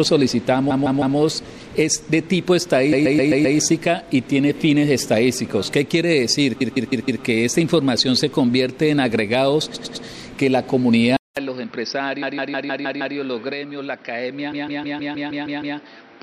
solicitamos es de tipo estadística y tiene fines estadísticos. ¿Qué quiere decir? Que esta información se convierte en agregados que la comunidad, los empresarios, los gremios, la academia